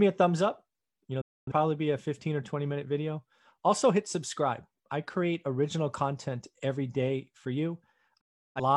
me a thumbs up, you know, probably be a 15 or 20 minute video. Also, hit subscribe. I create original content every day for you.